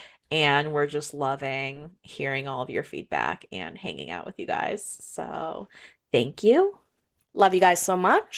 And we're just loving hearing all of your feedback and hanging out with you guys. So thank you. Love you guys so much.